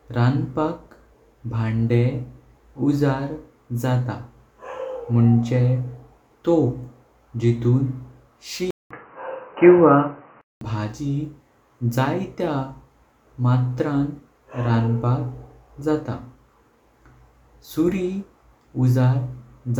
रांपाक भांडे उजळ जाता मुन्के टॉप जितुन शीत किवां भाजी जायत्या मात्रण रांपाक जाता। शुरी उजळ